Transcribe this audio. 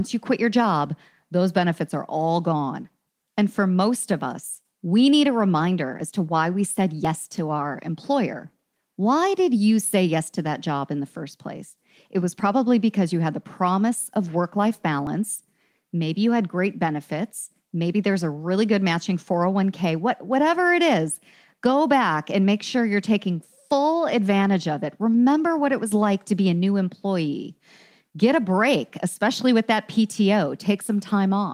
you quit your job, those benefits are all gone. And for most of us, we need a reminder as to why we said yes to our employer. Why did you say yes to that job in the first place? It was probably because you had the promise of work life balance. Maybe you had great benefits. Maybe there's a really good matching 401k, what, whatever it is. Go back and make sure you're taking full advantage of it. Remember what it was like to be a new employee. Get a break, especially with that PTO. Take some time